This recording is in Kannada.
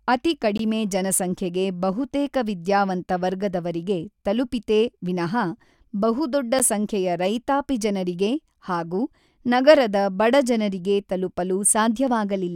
ಅತಿಕಡಿಮೆ ಜನಸಂಖ್ಯೆಗೆ ಬಹುತೇಕ ವಿದ್ಯಾವಂತ ವರ್ಗದವರಿಗೆ ತಲುಪಿತೇ ವಿನಹಃ ಬಹುದೊಡ್ಡ ಸಂಖ್ಯೆಯ ರೈತಾಪಿ ಜನರಿಗೆ ಹಾಗೂ ನಗರದ ಬಡಜನರಿಗೆ ತಲುಪಲು ಸಾಧ್ಯವಾಗಲಿಲ್ಲ.